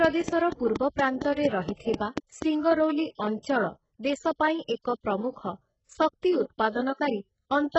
ମଧ୍ୟପ୍ରଦେଶର ପୂର୍ବ ପ୍ରାନ୍ତରେ ରହିଥିବା ସିଙ୍ଗରୌଲି ଅଞ୍ଚଳ ଦେଶ ପାଇଁ ଏକ ପ୍ରମୁଖ ଶକ୍ତି ଉତ୍ପାଦନକାରୀ